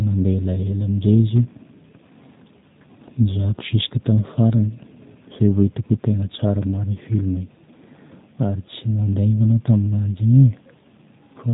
nandeha elaela amin'izay izy, nizahako jusque tamin'ny farany, izay vô hitako hoe tegna tsara marina igny filma igny. Ary tsy nandainga anao taminanjy igny e fa